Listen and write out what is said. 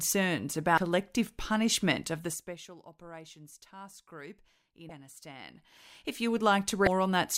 concerns about collective punishment of the Special Operations Task Group in Afghanistan. If you would like to read more on that